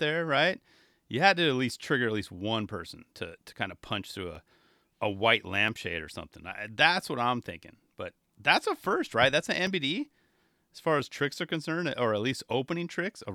there, right? You had to at least trigger at least one person to to kind of punch through a a white lampshade or something. I, that's what I'm thinking. But that's a first, right? That's an NBD as far as tricks are concerned, or at least opening tricks. A